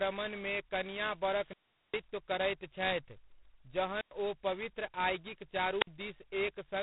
परिक्रमणमे कनिआँ करैत छथि, जहन ओ पवित्र आगिक चारु दीस एक